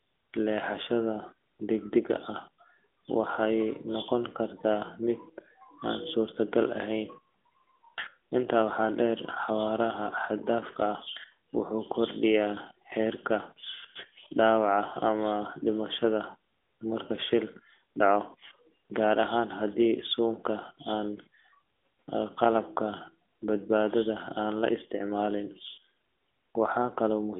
leexashada degdega ah waxay noqon kartaa mid aan suurtagal ahayn. Intaa waxaa dheer, xawaare xad dhaaf ah wuxuu kordhiyaa heerka dhaawaca ama dhimashada marka shil dhaco, gaar ahaan haddii suunka ama qalabka badbaadada aan la isticmaalin. Waxaa kaloo